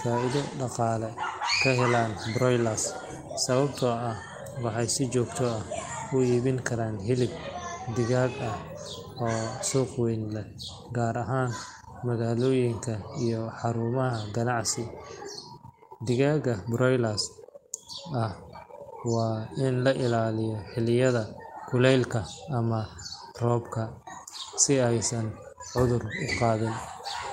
faa’iido dhaqaale ka helaan broilers sababtoo ah waxay si joogto ah u iibin karaan hilib digaag ah oo suuq weyn leh, gaar ahaan magaalooyinka iyo xarumaha ganacsi. Digaagga broilers ah waa in la ilaaliyo xilliyada kuleylka ama roobka si aysan cudur u qaadin,